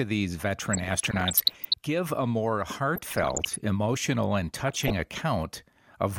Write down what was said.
these veteran astronauts give a more heartfelt, emotional and touching account of